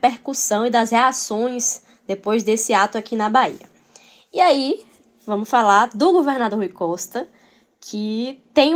repercussão e das reações depois desse ato aqui na Bahia. E aí, vamos falar do governador Rui Costa, que tem